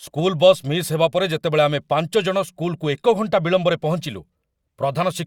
school bus miss ହେବା ପରେ ଯେତେବେଳେ ଆମେ ୫ ଜଣ ସ୍କୁଲକୁ ଏକ ଘଣ୍ଟା ବିଳମ୍ବରେ ପହଞ୍ଚିଲୁ, ପ୍ରଧାନଶିକ୍ଷକ